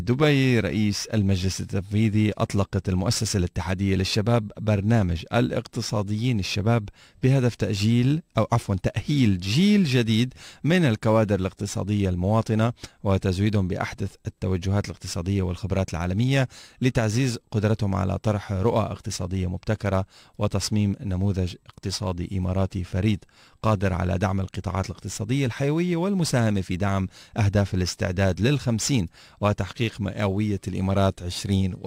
دبي رئيس المجلس التنفيذي أطلقت المؤسسة الاتحادية للشباب برنامج الاقتصاديين الشباب بهدف تأجيل أو عفوا تأهيل جيل جديد من الكوادر الاقتصادية المواطنة وتزويدهم بأحدث التوجهات الاقتصادية والخبرات العالمية لتعزيز قدرتهم على طرح رؤى اقتصادية مبتكرة وتصميم نموذج اقتصادي إماراتي فريد قادر على دعم القطاعات الاقتصادية الحيوية والمساهمة في دعم أهداف الاستعداد للخمسين وتحقيق مئوية الإمارات 2071